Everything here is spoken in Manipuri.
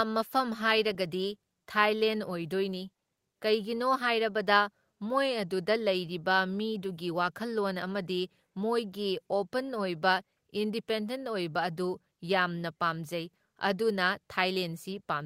ꯃꯐꯝ ꯍꯥꯏꯔꯒꯗꯤ ꯊꯥꯏꯂꯦꯟ ꯑꯣꯏꯗꯣꯏꯅꯤ, ꯀꯩꯒꯤꯅꯣ ꯍꯥꯏꯔꯕꯗ ꯃꯣꯏ ꯑꯗꯨꯗ ꯂꯩꯔꯤꯕ ꯃꯤꯗꯨꯒꯤ ꯋꯥꯈꯜꯂꯣꯟ ꯑꯃꯗꯤ ꯃꯣꯏꯒꯤ ꯑꯣꯄꯟ ꯑꯣꯏꯕ ꯏꯟꯗꯤꯄꯦꯟꯗꯦꯟꯠ ꯑꯣꯏꯕ ꯑꯗꯨ ꯌꯥꯝꯅ ꯄꯥꯝꯖꯩ, ꯑꯗꯨꯅ ꯊꯥꯏꯂꯦꯟꯁꯤ